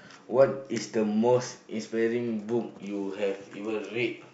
what is the most inspiring book you have ever read